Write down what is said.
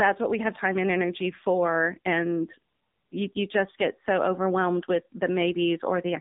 that's what we have time and energy for and you, you just get so overwhelmed with the maybes or the I